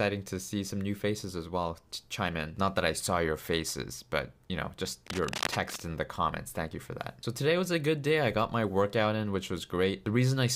exciting to see some new faces as well chime in. Not that I saw your faces, but you know, just your text in the comments. Thank you for that. So today was a good day. I got my workout in, which was great. The reason I